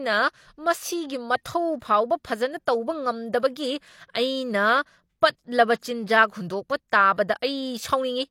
ꯃꯁꯤꯒꯤ ꯃꯊꯧ ꯐꯥꯎꯕ ꯐꯖꯅ ꯇꯧꯕ ꯉꯝꯗꯕꯗꯒꯤ ꯑꯩꯅ ꯄꯠꯂꯕ ꯆꯤꯟꯖꯥꯛ ꯍꯨꯟꯗꯣꯛꯄ ꯇꯥꯕꯗ ꯑꯩ ꯁꯥꯎꯅꯤꯡꯏ꯫